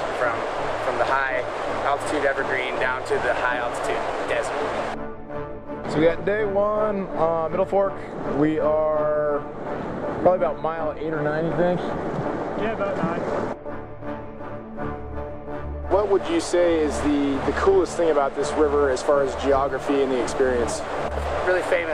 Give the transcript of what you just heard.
from, from the high altitude evergreen down to the high altitude desert. So we got day one, uh, Middle Fork. We are probably about mile eight or nine, you think? Yeah, about nine what would you say is the, the coolest thing about this river as far as geography and the experience? Really famous